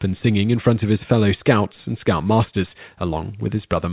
and singing in front of his fellow scouts and scout masters, along with his brother